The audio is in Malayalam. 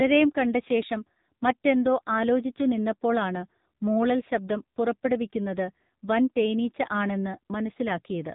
പലരേം കണ്ടശേഷം മറ്റെന്തൊ ആലോച്ചിച്ചു നിന്നപ്പോളാണ് മൂളൽ ശബ്ദം പുറപ്പെടുവിക്കുന്നത് വൻതേനീച്ച ആണെന്ന് മനസ്സിലാക്കിയത്